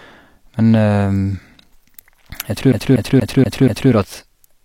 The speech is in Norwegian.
Men jeg tror at